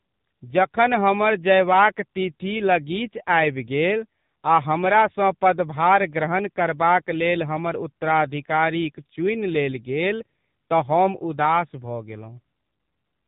जखन हमर जयबाक तिथि लगीच आबि गेल आ हमरासँ पदभार ग्रहण करबाक लेल हमर उत्तराधिकारीक चुनि लेल गेल तऽ हम उदास भऽ गेलहुँ।